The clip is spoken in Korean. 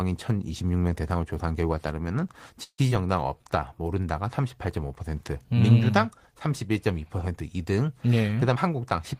성인 1,026명 대상을 조사한 결과에 따르면은 지지 정당 없다, 모른다가 38.5%, 음. 민주당 31.2% 2등, 네. 그다음 한국당